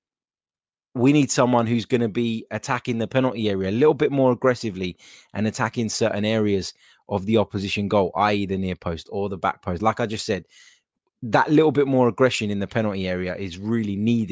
we need someone who's going to be attacking the penalty area a little bit more aggressively and attacking certain areas of the opposition goal, i.e., the near post or the back post. Like I just said, that little bit more aggression in the penalty area is really needed,